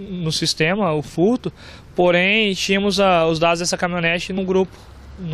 no sistema o furto, porém tínhamos a, ah, os dados dessa caminhonete num grupo